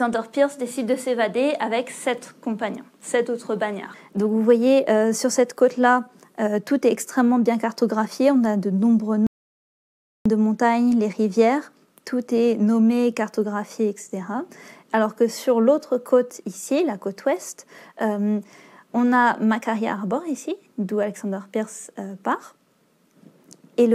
Alexander Pierce décide de s'évader avec sept compagnons, sept autres bagnards. Donc vous voyez euh, sur cette côte-là, euh, tout est extrêmement bien cartographié. On a de nombreux de montagnes, les rivières. Tout est nommé, cartographié, etc. Alors que sur l'autre côte ici, la côte ouest, euh, on a Macaria Arbor, ici, d'où Alexander Pierce part. Et le